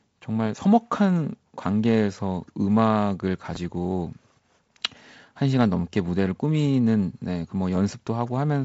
정말 서먹한 관계에서 음악을 가지고 1시간 넘게 무대를 꾸미는 네, 그 뭐 연습도 하고 하면서